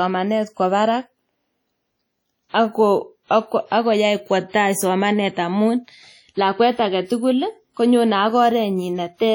somanet kwo barak ako ak koyai kwo tai somanet amun lakwet agetukul konyone ak orenyin neter